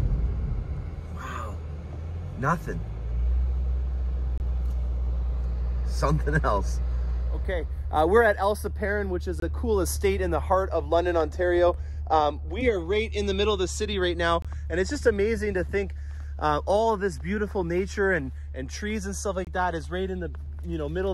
Wow, nothing. Something else. Okay, uh, we're at Elsie Perrin, which is a cool estate in the heart of London, Ontario. Um, we are right in the middle of the city right now, and it's just amazing to think uh, all of this beautiful nature and, and trees and stuff like that is right in the you know middle of